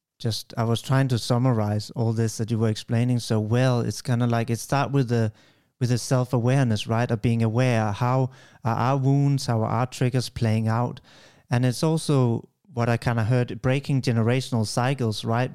just I was trying to summarize all this that you were explaining so well. It's kind of like it start with the with the self awareness, right? Of being aware how are our wounds, how are our triggers playing out, and it's also what I kind of heard breaking generational cycles, right?